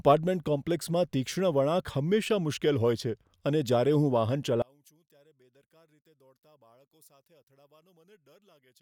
Apartment કોમ્પ્લેક્સમાં તીક્ષ્ણ વળાંક હંમેશા મુશ્કેલ હોય છે અને જ્યારે હું વાહન ચલાવું છું ત્યારે બેદરકાર રીતે દોડતા બાળકો સાથે અથડાવાનો મને ડર લાગે છે.